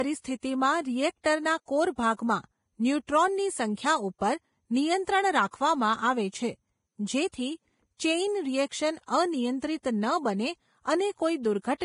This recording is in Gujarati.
પરિસ્થિતિમાં, રિએક્ટરનાં કોર ભાગમાં, ન્યુટ્રોનની સંખ્યા ઉપર, નિયંત્રણ રાખવામાં આવે છે, જેથી ચેઈન રિએકશન અનિયંત્રીત ન બને અને કોઈ દુર્ઘટના